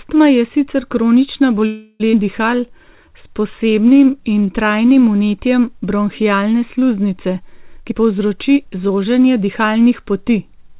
Astma je sicer kronična bolezen dihal s posebnim in trajnim vnetjem bronhialne sluznice, ki povzroči zoženje dihalnih poti.